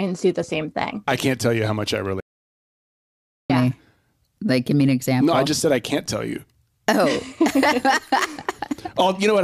brains do the same thing. I can't tell you how much I relate yeah. me. Like give me an example. No, I just said I can't tell you. Oh. oh, you know what